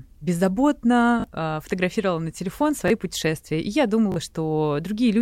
беззаботно э, фотографировала на телефон свои путешествия. И я думала, что другие